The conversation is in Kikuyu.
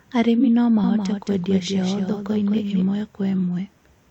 Arĩmi no mahote kũendia ciao thoko-inĩ ĩmwe kwa ĩmwe.